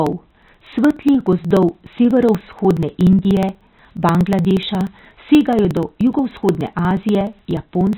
svetlih gozdov severovzhodne Indije, Bangladeša, segajo do jugovzhodne Azije, Japonske